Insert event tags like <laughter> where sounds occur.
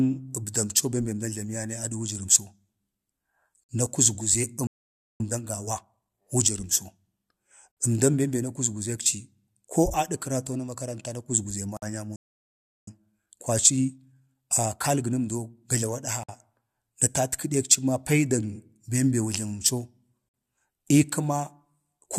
əbdamco bem be əmdan jlamiyane ada wujərəmso, na kuzguze əmdan wujərəmso, na kuzguze əmdan gawa wujəramso. əmdan bem be na kuzguzekci, ko adə karaton a makaranta, na kuzguze manyamon kwaci <hesitation> ii kalgənəmdo g jlawadha na tadkəədəkci ma paidan bem be wu jləməmco ii kəma, ko